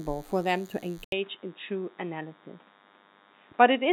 for them to engage in true analysis. But it is